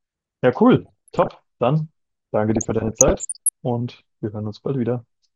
Ja, cool. Top. Dann danke dir für deine Zeit und wir hören uns bald wieder.